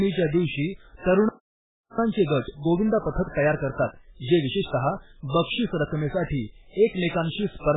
दिवशी तरुणांचे गट गोविंदा पथक तयार करतात, जे विशेषतहा बक्षिस रकमेसाठी एकमेकांशी स्पर्धा